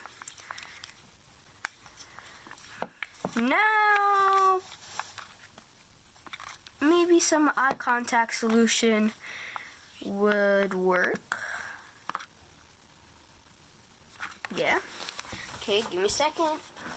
Now, maybe some eye contact solution would work. Yeah. Okay, give me a second.